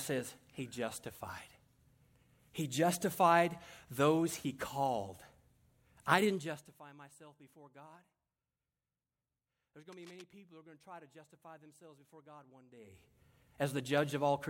says he justified. He justified those he called. I didn't justify myself before God. There's going to be many people who are going to try to justify themselves before God one day as the judge of all